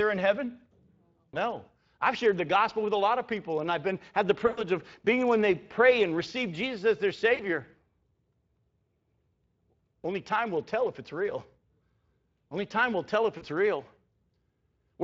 they're in heaven? No. I've shared the gospel with a lot of people, and I've been had the privilege of being when they pray and receive Jesus as their Savior. Only time will tell if it's real. Only time will tell if it's real. We're